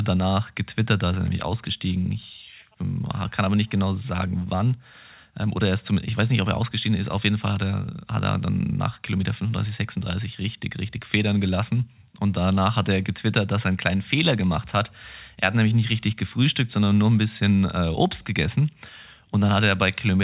danach getwittert, da ist er nämlich ausgestiegen. Ich ähm, kann aber nicht genau sagen, wann. Ähm, oder er ist zum, ich weiß nicht, ob er ausgestiegen ist, auf jeden Fall hat er, hat er dann nach Kilometer 35, 36 richtig, richtig Federn gelassen. Und danach hat er getwittert, dass er einen kleinen Fehler gemacht hat. Er hat nämlich nicht richtig gefrühstückt, sondern nur ein bisschen äh, Obst gegessen. Und dann hatte er bei Kilometer